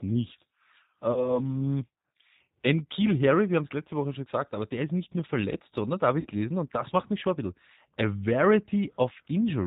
nicht. Ähm, ein Kiel Harry, wir haben es letzte Woche schon gesagt, aber der ist nicht nur verletzt, sondern da habe ich gelesen und das macht mich schon ein bisschen. A variety of